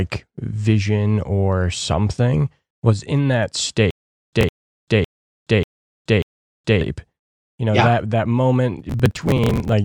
like, vision or something was in that state asleep you know yeah. that that moment between like